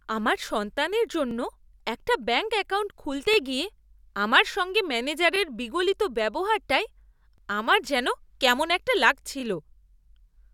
আমার সন্তানের জন্য একটা ব্যাঙ্ক অ্যাকাউন্ট খুলতে গিয়ে আমার সঙ্গে ম্যানেজারের বিগলিত ব্যবহারটায় আমার যেন কেমন একটা লাগছিল।